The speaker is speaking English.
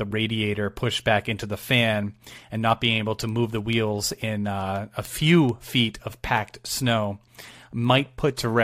the radiator pushed back into the fan, and not being able to move the wheels in uh, a few feet of packed snow, might put to